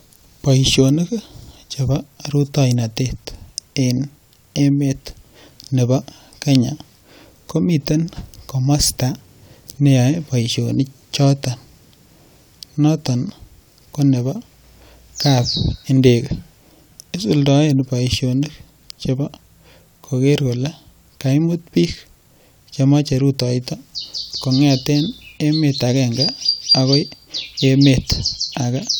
Boisinik Che bo rutoinotet en Kenya komiten komasta ne yoe boisionichoton noton ko nebo kapindege isuldoen boisionik chebo koger kole kaimut bik Che moche ruroito kongeten emet agenge agoi emet age